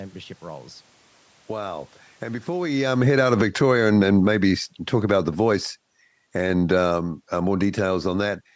membership rolls. Wow! And before we um, head out of Victoria and, and, maybe talk about the voice and um, uh, more details on that,